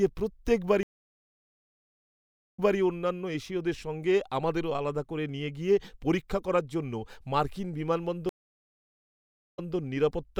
গিয়ে প্রত্যেক বারই অন্যান্য এশীয়দের সঙ্গে আমাদেরও আলাদা করে নিয়ে গিয়ে পরীক্ষা করার জন্য মার্কিন বিমানবন্দর নিরাপত্তার